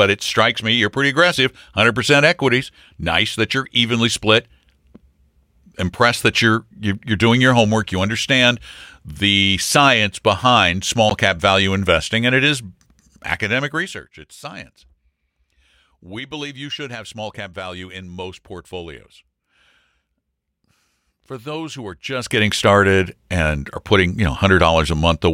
it strikes me you're pretty aggressive. 100% equities. Nice that you're evenly split. Impressed that you're you're doing your homework. You understand the science behind small cap value investing, and it is academic research. It's science. We believe you should have small cap value in most portfolios for those who are just getting started and are putting, you know, $100 a month